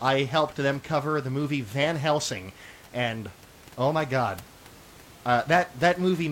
I helped them cover the movie Van Helsing. And oh my God. Uh, that that movie